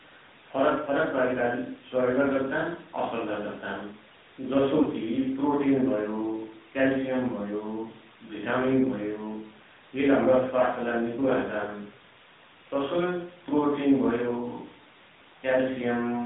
फरक फरक तरिकाले सहयोगलै गद्दान, असर लै गद्दान। जसोकी प्रोटिन भयो, क्याल्सियम भयो, भिटामिन भयो, एले हमरा स्वास्थ्यलाई निको राख्दान। तसोई प्रोटिन भयो क्याल्सियम